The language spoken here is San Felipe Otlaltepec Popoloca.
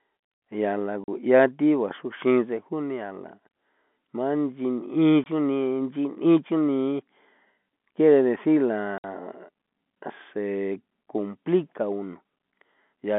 ya lagu 'ia thi guaxruxin tsejon nia la manchi n'in chuni nchi n'in chuni kiere deci la se complica uno ya